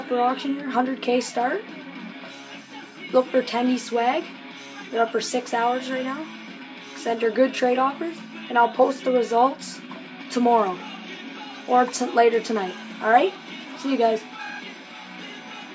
for auction here, 100k start. Look for Tendy swag. They're up for six hours right now. Send your good trade offers, and I'll post the results tomorrow or later tonight. All right, see you guys.